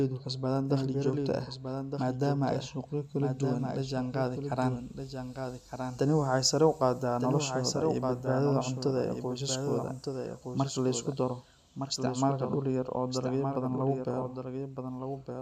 dakhli joogto ah, maadaama ay suuqyo kala duwan la jaanqaadi karaan. Tani waxay sare u qaadaa noloshooda iyo badbaadada cuntada ee qoysaskooda. Marka la isku daro, isticmaalka dhul yar oo dalagyo badan lagu beero